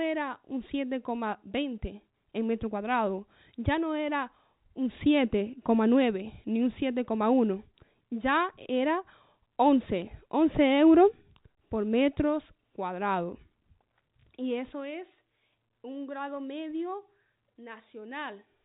era un 7,20 en metro cuadrado, ya no era un 7,9 ni un 7,1, ya era 11, 11 euros por metros cuadrado Y eso es un grado medio nacional